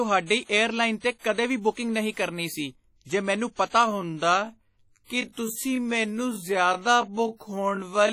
ਤੁਹਾਡੀ ਏਅਰਲਾਈਨ 'ਤੇ ਕਦੇ ਵੀ ਬੁਕਿੰਗ ਨਹੀਂ ਕਰਨੀ ਸੀ ਜੇ ਮੈਨੂੰ ਪਤਾ ਹੁੰਦਾ ਕੀ ਤੁਸੀਂ ਮੈਨੂੰ ਜ਼ਿਆਦਾ ਬੁੱਕ ਹੋਣ